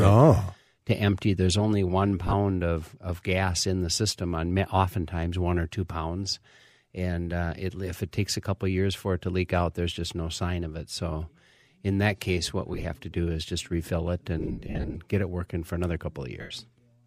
oh. it to empty. There's only one pound of, of gas in the system, on oftentimes one or two pounds. And uh, it, if it takes a couple years for it to leak out, there's just no sign of it. So, in that case, what we have to do is just refill it and, and get it working for another couple of years.